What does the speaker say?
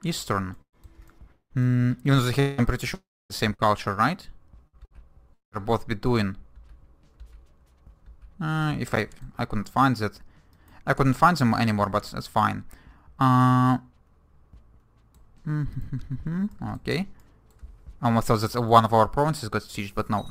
Eastern. Mm, even though they I'm pretty sure same culture, right? Yeah, they're both Bedouin. Uh, if I I couldn't find that, I couldn't find them anymore, but that's fine. Uh, okay. I almost thought that one of our provinces got sieged, but no,